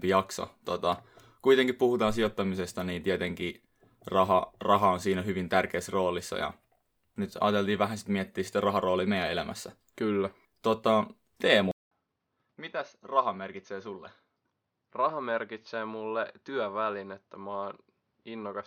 jakso. Tota, kuitenkin puhutaan sijoittamisesta, niin tietenkin raha, raha on siinä hyvin tärkeässä roolissa ja nyt ajateltiin vähän sitten miettiä sitä raharooli meidän elämässä. Kyllä. Tota, Teemu, mitäs raha merkitsee sulle? Raha merkitsee mulle että Mä oon innokas